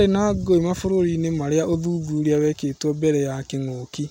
na ngũĩ mabũrũri-inĩ maria ũthuthuria wekĩrĩtwo mbere ya kĩng'ũki